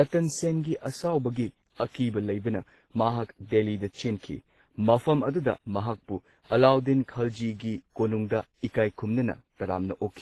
ꯔꯇꯟ ꯁꯦꯟꯒꯤ ꯑꯁꯥꯎꯕꯒꯤ ꯑꯀꯤꯕ ꯂꯩꯕꯅ ꯃꯍꯥꯛ ꯗꯦꯜꯂꯤ ꯆꯦꯟꯈꯤ꯫ ꯃꯐꯝ ꯑꯗꯨꯗ ꯃꯍꯥꯛꯄꯨ ꯑꯂꯥꯎꯗꯗꯤꯟ ꯈꯜꯖꯤꯒꯤ ꯀꯣꯅꯨꯡꯗ ꯏꯀꯥꯏ ꯈꯨꯝꯅꯅ ꯇꯔꯥꯝꯅ ꯑꯣꯛꯈꯤ꯫